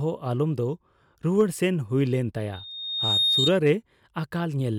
ᱟᱞᱚᱢ ᱫᱚ ᱨᱩᱣᱟᱹᱲ ᱥᱮᱱ ᱦᱩᱭᱞᱮᱱ ᱛᱟᱭᱟ ᱟᱨ ᱥᱩᱨᱟ ᱨᱮ ᱟᱠᱟᱞ ᱧᱮᱞ